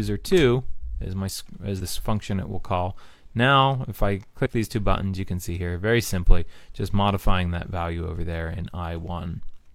user two as my as this function it will call. Now, if I click these two buttons, you can see here very simply just modifying that value over there in I1.